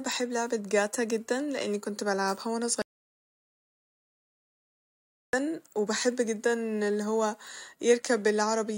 بحب لعبة جاتا جدا لإن كنت بلعبها وأنا صغيرة جدا وبحب جدا الل هو يركب